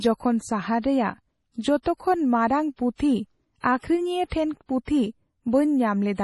ᱡᱚᱠᱷᱚᱱ ᱥᱟᱦᱟᱨ ᱨᱮᱭᱟᱜ ᱡᱚᱛᱚ ᱠᱷᱚᱱ ᱢᱟᱨᱟᱝ ᱯᱩᱛᱷᱤ ᱟᱹᱠᱷᱨᱤᱧᱤᱭᱟᱹ ᱴᱷᱮᱱ ᱯᱩᱛᱷᱤ ᱵᱟᱹᱧ ᱧᱟᱢ ᱞᱮᱫᱟ